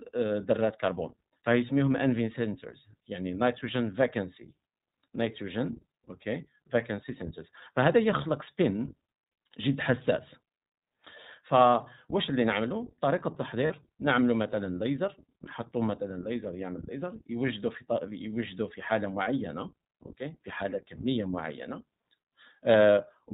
ذرات كربون فيسميهم انفي سنترز يعني نيتروجين فاكنسي نيتروجين اوكي فاكنسي سنترز فهذا يخلق سبين جد حساس فواش اللي نعمله طريقه تحضير نعمله مثلا ليزر نحطو مثلا ليزر يعمل ليزر يوجدوا في ط... يوجدوا في حاله معينه اوكي في حاله كميه معينه آه